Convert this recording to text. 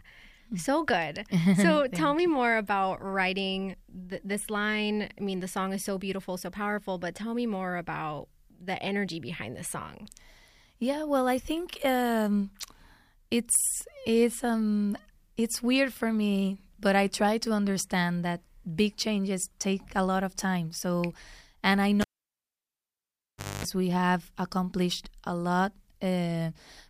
Hmm. So good. So tell me more about writing th- this line. I mean, the song is so beautiful, so powerful, but tell me more about the energy behind the song. Yeah, well, I think um, it's it's um it's weird for me but I try to understand that big changes take a lot of time. So, and I know we have accomplished a lot, uh,